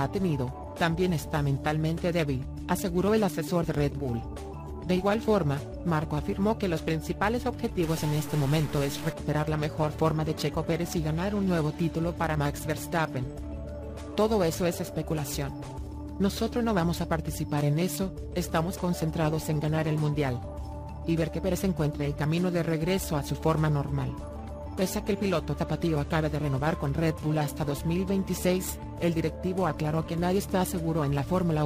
ha tenido, también está mentalmente débil, aseguró el asesor de Red Bull. De igual forma, Marco afirmó que los principales objetivos en este momento es recuperar la mejor forma de Checo Pérez y ganar un nuevo título para Max Verstappen. Todo eso es especulación. Nosotros no vamos a participar en eso, estamos concentrados en ganar el Mundial. Y ver que Pérez encuentre el camino de regreso a su forma normal. Pese a que el piloto tapatío acaba de renovar con Red Bull hasta 2026, el directivo aclaró que nadie está seguro en la Fórmula